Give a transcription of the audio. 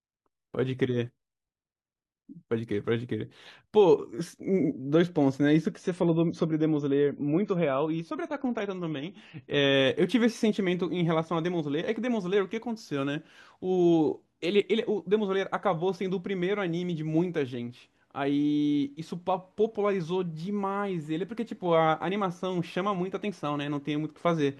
Pode crer, pode crer, pode crer. Pô, s- hum, dois pontos, né? Isso que você falou do- sobre Demon Slayer, muito real, e sobre Attack on Titan também. É, eu tive esse sentimento em relação a Demon Slayer. É que Demon Slayer, o que aconteceu, né? O, ele, ele, o Demon Slayer acabou sendo o primeiro anime de muita gente. Aí isso pa- popularizou demais ele, porque, tipo, a animação chama muita atenção, né? Não tem muito o que fazer.